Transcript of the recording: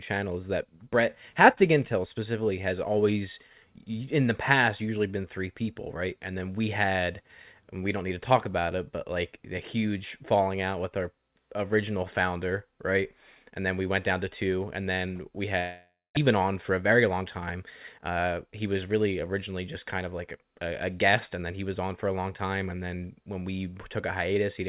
channels that Bret Haptic Intel specifically has always in the past usually been three people, right? And then we had, and we don't need to talk about it, but like the huge falling out with our original founder, right? And then we went down to two, and then we had Steven on for a very long time. Uh, he was really originally just kind of like a, a guest, and then he was on for a long time. And then when we took a hiatus, he